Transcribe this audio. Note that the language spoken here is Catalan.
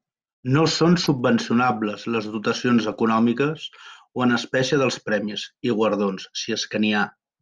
No són subvencionables les dotacions econòmiques o en espècie dels premis i guardons, si és que n'hi ha.